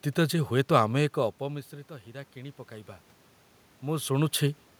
ଚିନ୍ତିତ ଯେ ହୁଏତ ଆମେ ଏକ ଅପମିଶ୍ରିତ ହୀରା କିଣି ପକାଇବା। ମୁଁ ଶୁଣୁଛି